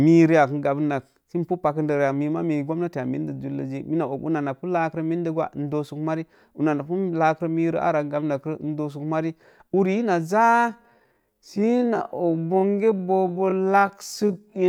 mii riiak n gamnat sə n pu pakə də rii ak mii ma mii gomnati a mində zulləji una na pu la rə mində gwa n dosək una na pu laarə arra gam nak rə doosə mari, uri ii na zaa sə ii na og bonge boo boo laak sək